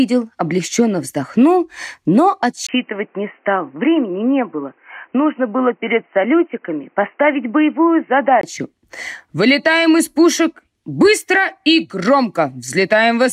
увидел, облегченно вздохнул, но отсчитывать не стал, времени не было. Нужно было перед салютиками поставить боевую задачу. «Вылетаем из пушек быстро и громко, взлетаем